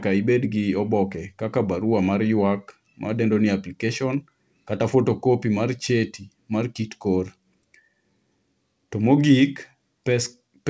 ibed kod oboke kaka baruwa mar ywak ma wadendo ni application kata kopi mar cheti. To mogik